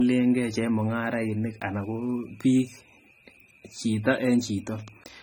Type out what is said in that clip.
alengei chemungarainik anan ko bik chito eng chito